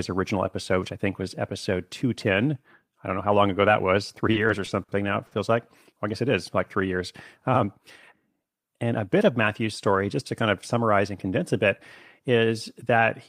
his original episode, which I think was episode two ten. I don't know how long ago that was, three years or something now, it feels like. Well, I guess it is like three years. Um, and a bit of Matthew's story, just to kind of summarize and condense a bit, is that he